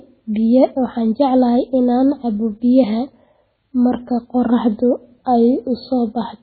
Waxaan jeclahay inaan cabbo biyaha marka qorraxdu ay u soo baxdo